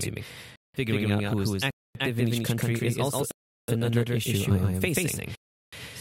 consuming. Figuring out who is active in each country is also another issue I am facing.